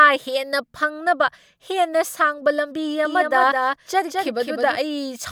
ꯍꯦꯟꯅ ꯐꯪꯅꯕ ꯍꯦꯟꯅ ꯁꯥꯡꯕ ꯂꯝꯕꯤ ꯑꯃꯗ ꯆꯠꯈꯤꯕꯗꯨꯗ ꯑꯩ